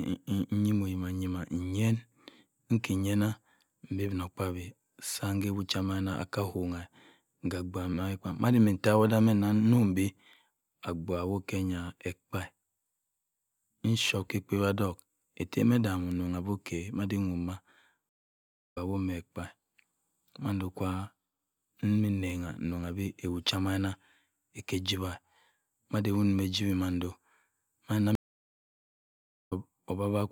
iyim-oyima nn yann ikiyama m bi ibinokpu aabyi sam kawa cha mayima aka womer mga abgubha ma kẹ ekpa madi k'hawa odu mẹ nnọ di abjubha ahbisi mariyi ekpa e'chọp ka akọawa dọk ettem edaman errm bi okay madia ovobu ma ako mẹ ekpara mando kwa nabha. nrong bua bi awọ cha mayima aka ejiwa mada ewott ejiwi mando madin ham oba-ba